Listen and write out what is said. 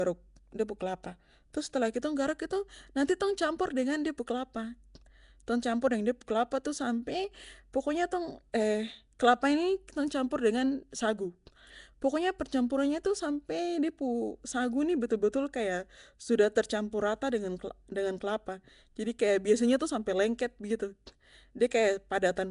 garuk de pu kelapa trus setelah tong garuk itu nanti tong campur dengan de pu kelapa tong campur deng de pu kelapa sampe pokoknya tong kelapa nih kitong campur dengan sagu pokoknya percampurannya itu sampe de pu sagu nih betul betul kaya sudah tercampur rata dengan dengan kela dengan kelapa jadi kaya biasanya tuh sampe lengket begitu de kaya padatan